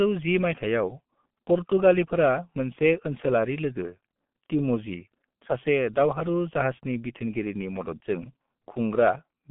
मायथाइयाव, पुर्तगालिफोरा मोनसे ओनसोलारि लोगो, टिम'जी, सासे दावहारु जाहाजनि बिथोनगिरिनि मददजों खुंग्रा